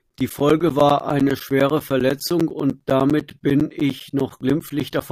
Die Folge war eine schwere Verletzung und damit bin ich noch glimpflich davon